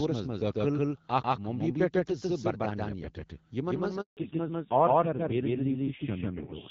منٛز دٲخِل، اکھ بمبیہِ پیٹھٕ تہٕ زٕ برطانیہ پیٹھہ یِمن منٛز أکِس منٛز آرتھر ویلزلی تہِ شٲمِل اوس۔